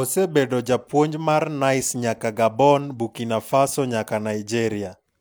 Osebedo japuonj mar Nice nyaka Gabon, Burkina Faso nyaka Nigeria.